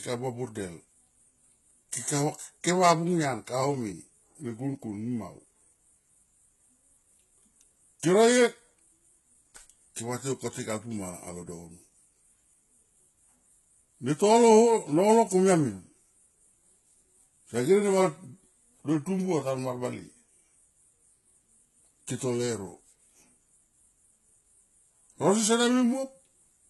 kabua burdel. ke va bung nian ka home ne kunkun mau, ke ro ye ke vatiou kotikalpum ala alo dono. Ne tolo nolo komia min, seger va kadeltu mbuo a tarmar bale ke to leuro. Ero si- sere him muop